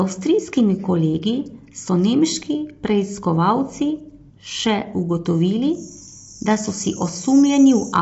avstrijskimi kolegi so nemški preiskovalci še ugotovili, da so si osumljeni v